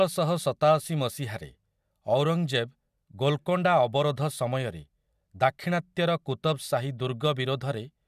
ଷୋହଳଶହସତାଅଶି ମସିହାରେ ଔରଙ୍ଗଜେବ୍ ଗୋଲକୋଣ୍ଡା ଅବରୋଧ ସମୟରେ ଦାକ୍ଷିଣାତ୍ୟର କୁତବ୍‌ଗାହି ଦୁର୍ଗ ବିରୋଧରେ